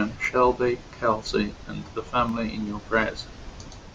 Shelby, Kelsey and the family in your prayers.